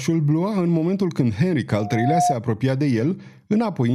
Blois în momentul când Henric al III-lea se apropia de el, înapoiindu-se